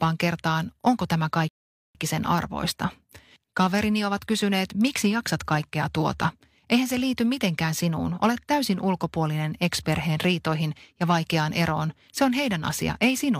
kertaan, onko tämä kaikki sen arvoista. Kaverini ovat kysyneet, miksi jaksat kaikkea tuota. Eihän se liity mitenkään sinuun. Olet täysin ulkopuolinen eksperheen riitoihin ja vaikeaan eroon. Se on heidän asia, ei sinun.